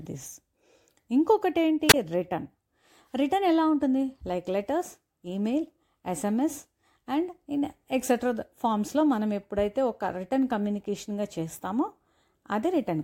this ఇంకొకటి ఏంటి written written ఎలా ఉంటుంది like letters email SMS and in etcetera ఫామ్స్లో మనం ఎప్పుడైతే ఒక రిటర్న్ కమ్యూనికేషన్గా చేస్తామో అదే రిటర్న్